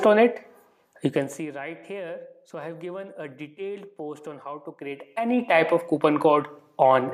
on it. You can see right here. So I have given a detailed post on how to create any type of coupon code on